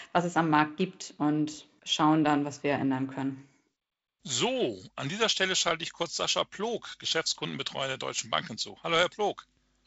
was es am Markt gibt und schauen dann, was wir ändern können. So, an dieser Stelle schalte ich kurz Sascha Plog, Geschäftskundenbetreuer der Deutschen Bank hinzu. Hallo, Herr Plog.